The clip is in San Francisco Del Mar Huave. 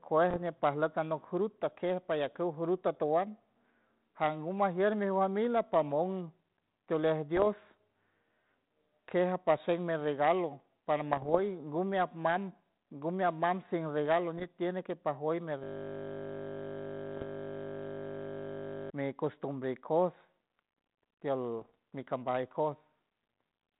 kuej ñipajlack anok fruta kej pallakuj fruta tuan jan ngumajier mi familia pamong tiulej dios kej apashen mi regalo parma juey ngumi atmam gumi atmam sin regalo ñi tiene que pajueñ mi mi costumbre ikojts tiel mi kambaj ikojts